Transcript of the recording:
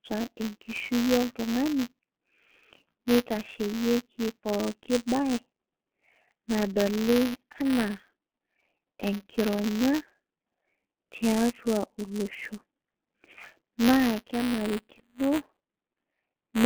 sipat oltungani nitasheyieki pooki bae nadoli ana enkironya tiatua olosho na kenarikino